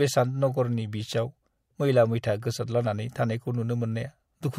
बेसान्त नगरनि बिचआव मैला-मैथा गोसारद्लानानै थानायखौ नुनो मोननाया दुखु